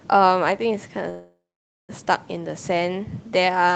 um I think it's kind of stuck in the sand there